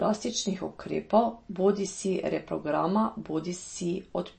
drastičnih ukrepov, bodisi reprograma bodisi